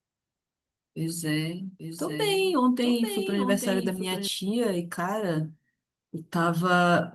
Pois é. Tô bem. Ontem fui pro aniversário da minha tia e, cara, eu tava